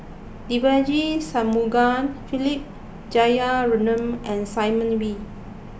Devagi Sanmugam Philip Jeyaretnam and Simon Wee